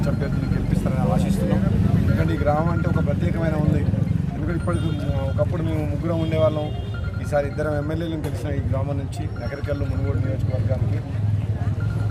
అభ్యర్థులను గెలిపిస్తారని ఆశిస్తున్నాం ఎందుకంటే ఈ గ్రామం అంటే ఒక ప్రత్యేకమైన ఉంది ఎందుకంటే ఇప్పటికి ఒకప్పుడు మేము ముగ్గురం ఉండేవాళ్ళం ఈసారి ఇద్దరం ఎమ్మెల్యేలను గెలిచిన ఈ గ్రామం నుంచి నగరికల్లు మునుగోడు నియోజకవర్గానికి